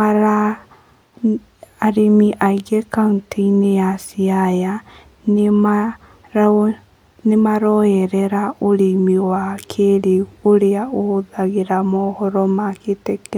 mara, arĩmĩ aingĩ kauntĩ-inĩ ya Siaya nĩ maroyerera ũrĩmi wa kĩĩrĩu ũrĩa ũhũthagĩra mohoro na